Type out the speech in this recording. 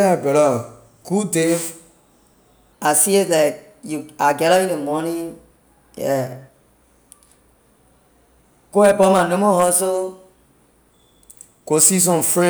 brother I see it like you I get up in ley morning yeah go about my normal hustle go see some